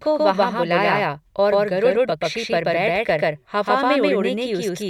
को वहाँ बुलाया, और गरुड पक्षी पर बैठ कर, हवा में उड़ने की उसकी